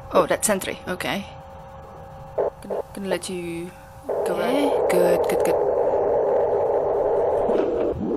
Oh, that sentry. Okay. Gonna let you go around here. Good, good, good.